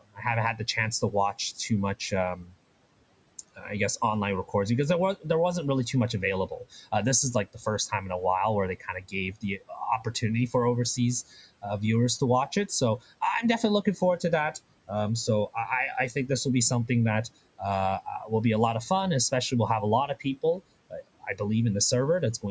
I haven't had the chance to watch too much. Um, I guess online records because there was there wasn't really too much available. Uh, this is like the first time in a while where they kind of gave the uh, opportunity for overseas uh, viewers to watch it. So I'm definitely looking forward to that. Um, so I I think this will be something that uh, uh, will be a lot of fun. Especially we'll have a lot of people uh, I believe in the server that's going